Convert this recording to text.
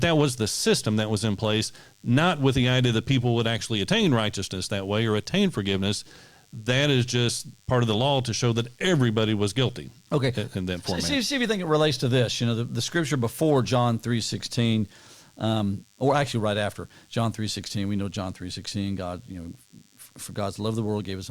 that was the system that was in place, not with the idea that people would actually attain righteousness that way or attain forgiveness. That is just part of the law to show that everybody was guilty. Okay, and then See, see if you think it relates to this. You know, the, the scripture before John three sixteen, um, or actually right after John three sixteen. We know John three sixteen. God, you know, for God's love of the world gave His